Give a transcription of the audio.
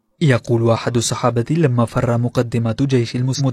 يقول أحد الصحابة لما فر مقدمة جيش المسلمين